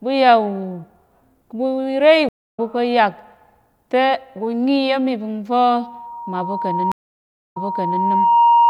ɓu yà ɓu re ɓu pa̱ yàk, tə ɓu nyi iya̱m ivəngva̱ mma ɓu kà̱ nnənəm,